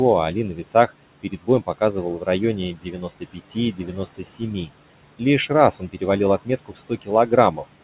Али на весах перед боем показывал в районе 95-97. Лишь раз он перевалил отметку в 100 килограммов.